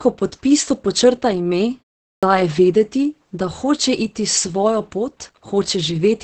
ko v podpisu podčrta ime, daje vedeti, da hoče iti svojo pot, hoče živeti